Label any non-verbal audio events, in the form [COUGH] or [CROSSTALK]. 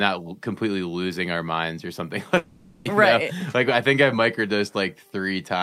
not completely losing our minds or something [LAUGHS] like right. Know? Like I think I've microdosed like three